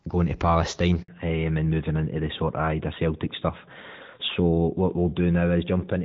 going to Palestine um, and moving into the sort of Aida Celtic stuff. So, what we'll do now is jump into